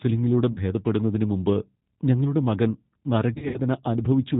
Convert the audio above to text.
കൗൺസിലിങ്ങിലൂടെ ഭേദപ്പെടുന്നതിനു മുമ്പ് ഞങ്ങളുടെ മകൻ നരകയാതന അനുഭവിച്ചുവെന്ന്